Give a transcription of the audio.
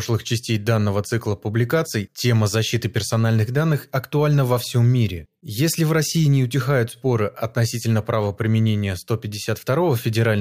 прошлых частей данного цикла публикаций, тема защиты персональных данных актуальна во всем мире. Если в России не утихают споры относительно права применения 152 федерального